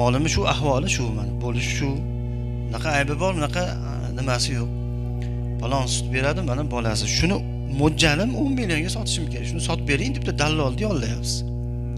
molimni shu ahvoli shu mana bo'lishi shu unaqa aybi bor unaqa nimasi yo'q palon sut beradi mana bolasi shuni mo'ljalim o'n millionga sotishim kerak shuni sotib bering deb dallolni yollayapsiz